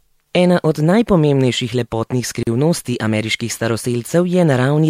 Ena od najpomembnejših lepotnih skrivnosti ameriških staroselcev je naravni